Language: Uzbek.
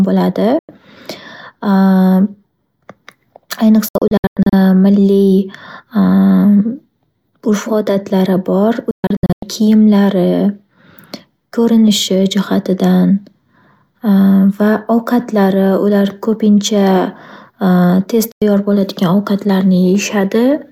bo’ladi. Ayniqsa ularning milliy urf-odatlari bor. Ularni kiyimlari, korinishi jihatidan va ovqatlari, ular ko’pincha tez tayor bo'ladigan ovqatlarni yeyishadi.